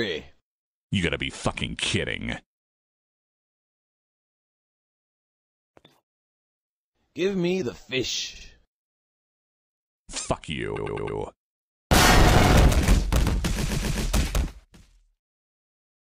You gotta be fucking kidding. Give me the fish. Fuck you.